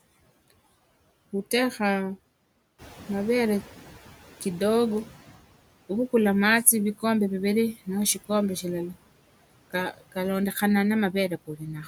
utekha maveve kidogo uvugula mazi vikombe vivirii noo shikombe shilala galondekhana namuvere khuri